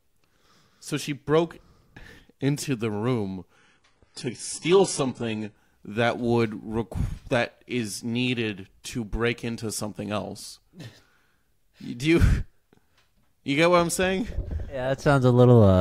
So she broke into the room to steal something that would that is needed to break into something else. Do you you get what I'm saying? Yeah, that sounds a little